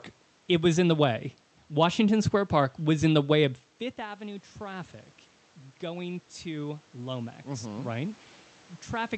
It was in the way. Washington Square Park was in the way of Fifth Avenue traffic going to Lomex, mm-hmm. right? Traffic